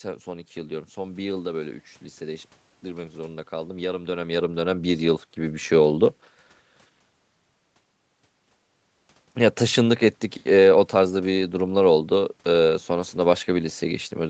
se- son 2 yıl diyorum. Son 1 yılda böyle 3 lise değiştirmek zorunda kaldım. Yarım dönem yarım dönem bir yıl gibi bir şey oldu. Ya taşındık ettik e, o tarzda bir durumlar oldu. E, sonrasında başka bir liseye geçtim